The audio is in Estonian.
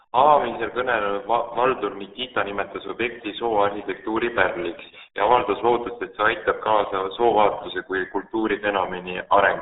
Avamisel kõnelenud Valdur Mikita nimetas objekti sooarhitektuuri pärliks ja avaldas lootust, et see aitab kaasa soovaatluse kui kultuurifenomeni